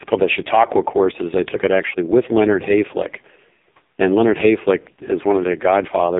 It's called the Chautauqua courses. I took it actually with Leonard Hayflick, and Leonard Hayflick is one of the godfathers